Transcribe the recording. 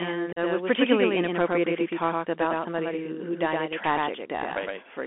and uh, was particularly inappropriate if you talked about somebody who, who died a tragic death, right. for